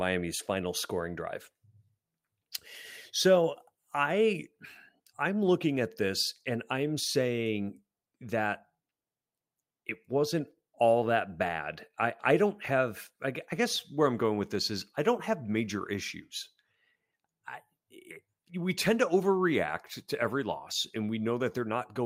Miami's final scoring drive. So I I'm looking at this and I'm saying that it wasn't all that bad. I, I don't have I, I guess where I'm going with this is I don't have major issues. I, we tend to overreact to every loss, and we know that they're not